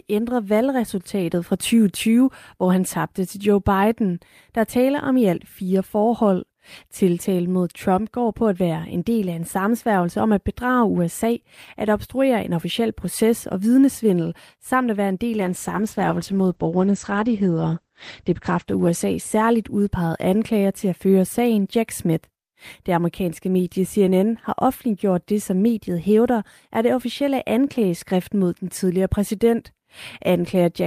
ændre valgresultatet fra 2020, hvor han tabte til Joe Biden. Der taler om i alt fire forhold. Tiltalen mod Trump går på at være en del af en sammensværgelse om at bedrage USA, at obstruere en officiel proces og vidnesvindel, samt at være en del af en sammensværgelse mod borgernes rettigheder. Det bekræfter USA's særligt udpegede anklager til at føre sagen Jack Smith. Det amerikanske medie CNN har offentliggjort det, som mediet hævder, er det officielle anklageskrift mod den tidligere præsident. Anklager